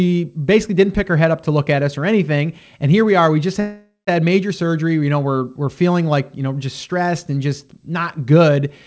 she basically didn't pick her head up to look at us or anything. And here we are, we just had major surgery. You know, we're, we're feeling like, you know, just stressed and just not good.